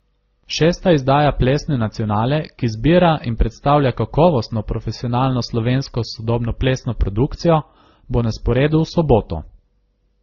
Šesta izdaja Plesne nacionale, ki zbira in predstavlja kakovostno, profesionalno slovensko sodobnoplesno produkcijo, bo na sporedu v soboto.